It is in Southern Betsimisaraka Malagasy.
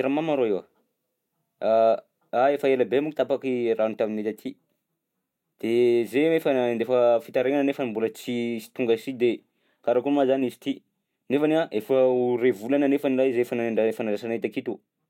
jirama ma rô io? Ah, efa elabe monko tapaka i rano taminay taty de zay efa nandefa fitarainana nefa mbola tsisy tonga si de karakôry ma zany izy ty? Nefany a efa ho ray volana nefana izy efa nandray efa nandraisanay taketo.